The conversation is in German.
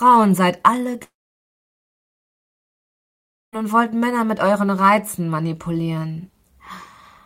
Frauen seid alle und wollt Männer mit euren Reizen manipulieren.